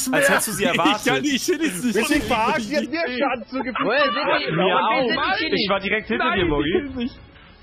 mehr. Als hättest du sie erwartet. Ich kann die Chilis nicht. Bist du verarscht? Die mir Schaden zugefügt. Woher sind die? Ja, ja, sind die Ich war direkt hinter nein, dir, Mogi.